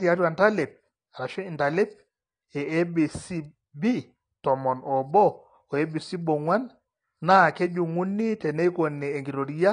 tiatua entalip (intalip) eABCBtomon oobo o ABCBong'uan naa kejung'uni teneikoni enkitoria